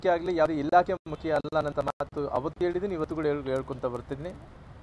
ಮುಖ್ಯ ಆಗಲಿ ಯಾವುದೇ ಇಲಾಖೆ ಮುಖ್ಯ ಅಲ್ಲ ಅನ್ನಂತ ಮಾತು ಅವತ್ತು ಹೇಳಿದ್ದೀನಿ ಕೂಡ ಹೇಳಿ ಹೇಳ್ಕೊತ ಬರ್ತಿದ್ದೀನಿ